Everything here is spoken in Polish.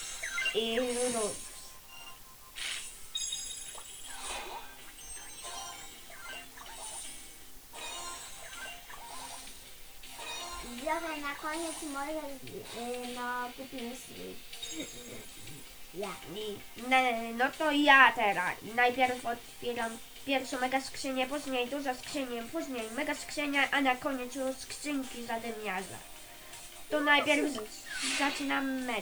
i Rups. Dobra, na koniec moje y, no, pipiński. Ja. No, no to ja teraz. Najpierw otwieram pierwszą mega skrzynię, później duża skrzynię, później mega skrzynia, a na koniec już skrzynki zadymiarza to najpierw zaczynam mega.